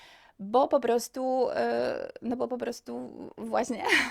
bo po prostu, e, no bo po prostu właśnie.